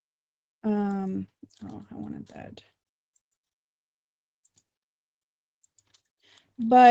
Um, oh, I wanted that. But,